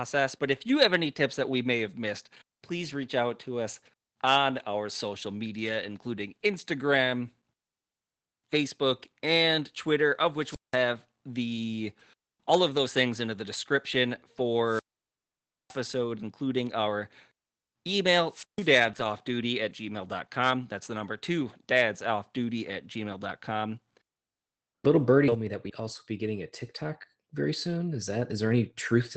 process. But if you have any tips that we may have missed, please reach out to us on our social media, including Instagram, Facebook, and Twitter, of which have the all of those things into the description for episode, including our email dads off duty at gmail.com. That's the number two dads off duty at gmail.com. Little Birdie told me that we also be getting a TikTok very soon. Is that is there any truth to